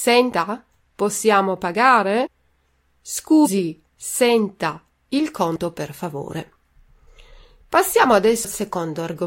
Senta, possiamo pagare? Scusi, senta il conto per favore. Passiamo adesso secondo